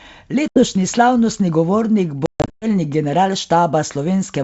Letošnji slavnostni govornik bo načelnik Generalštaba Slovenske